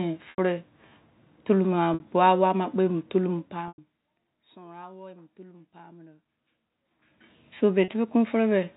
fare tarlou mo bo aworgha amo kpo emu tolou mo pamor. sunrun awon emo toloumo pamode. so, be tebe kun fere be,